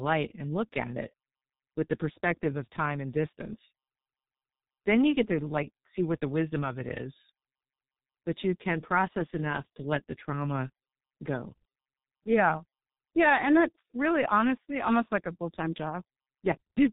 light and look at it with the perspective of time and distance. Then you get to like see what the wisdom of it is, but you can process enough to let the trauma go. Yeah. Yeah. And that's really honestly almost like a full time job. Yeah.